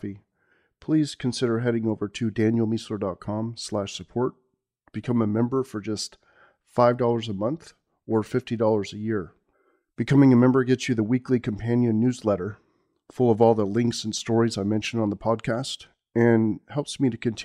please consider heading over to danielmiessler.com slash support. Become a member for just $5 a month or $50 a year. Becoming a member gets you the weekly companion newsletter full of all the links and stories I mention on the podcast and helps me to continue